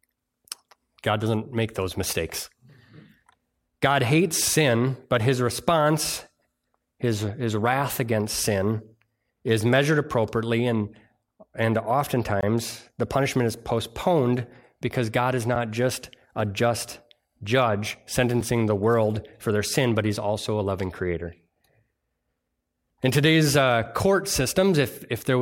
God doesn't make those mistakes. God hates sin, but his response, his, his wrath against sin, is measured appropriately and and oftentimes, the punishment is postponed because God is not just a just judge sentencing the world for their sin, but He's also a loving creator. In today's uh, court systems, if, if there